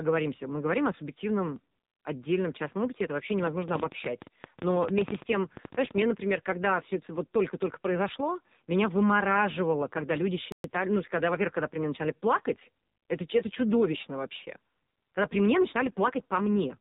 оговоримся, мы говорим о субъективном отдельном частном опыте это вообще невозможно обобщать. Но вместе с тем, понимаешь, мне, например, когда все это вот только-только произошло, меня вымораживало, когда люди считали, ну, когда, во-первых, когда при мне начали плакать, это, это чудовищно вообще. Когда при мне начинали плакать по мне.